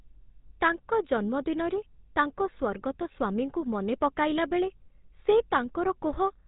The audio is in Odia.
ତାଙ୍କ ଜନ୍ମଦିନରେ ତାଙ୍କ ସ୍ୱର୍ଗତ ସ୍ୱାମୀଙ୍କୁ ମନେ ପକାଇଲାବେଳେ ସେ ତାଙ୍କର କୋହ